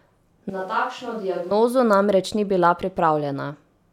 Na takšno diagnozo namreč ni bila pripravljena.